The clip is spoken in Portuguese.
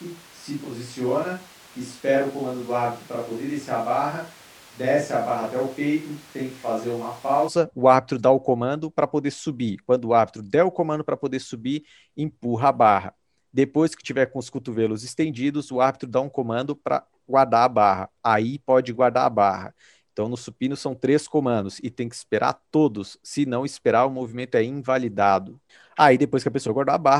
se posiciona, espera o comando do árbitro para poder descer a barra desce a barra até o peito, tem que fazer uma pausa, o árbitro dá o comando para poder subir. Quando o árbitro der o comando para poder subir, empurra a barra. Depois que tiver com os cotovelos estendidos, o árbitro dá um comando para guardar a barra. Aí pode guardar a barra. Então, no supino são três comandos e tem que esperar todos. Se não esperar, o movimento é invalidado. Aí, depois que a pessoa guardar a barra,